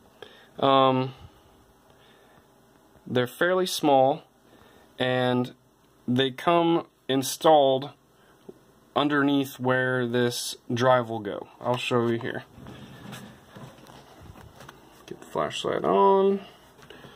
Um, they're fairly small and they come installed underneath where this drive will go. I'll show you here flashlight on.